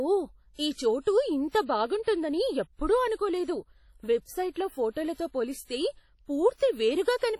ఈ చోటు ఇంత బాగుంటుందని ఎప్పుడూ అనుకోలేదు. వెబ్సైట్లో ఫోటోలతో పోలిస్తే, పూర్తి వేరుగా